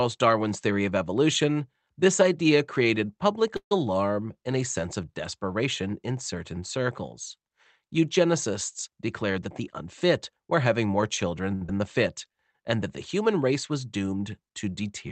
Darwin's theory of evolution, this idea created public alarm and a sense of desperation in certain circles. Eugenicists declared that the unfit were having more children than the fit, and that the human race was doomed to